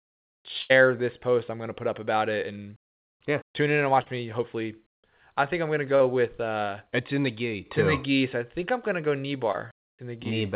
share this post I'm going to put up about it and yeah, tune in and watch me hopefully I think I'm gonna go with. uh It's in the gi too. in the gi, so I think I'm gonna go knee bar in the gi. Knee